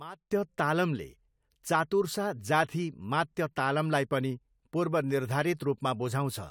मात्य तालमले चातुर्सा जाथी मात्य तालमलाई पनि पूर्वनिर्धारित रूपमा बुझाउँछ।